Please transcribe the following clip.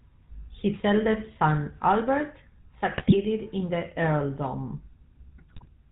His eldest son Albert succeeded in the earldom.